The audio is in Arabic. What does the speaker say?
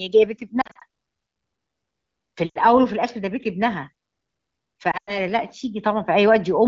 هي جاية بيت ابنها في الأول وفي الآخر ده بيت ابنها فأنا لا تيجي طبعا في أي وقت دي